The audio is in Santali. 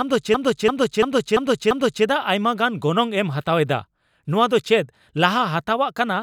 ᱟᱢ ᱫᱚ ᱪᱮᱫᱟᱜ ᱟᱭᱢᱟᱜᱟᱱ ᱜᱚᱱᱚᱝ ᱮᱢ ᱦᱟᱛᱟᱣ ᱮᱫᱟ ? ᱱᱚᱶᱟ ᱫᱚ ᱪᱮᱫ ᱞᱟᱦᱟ ᱦᱟᱛᱟᱣᱟᱜ ᱠᱟᱱᱟ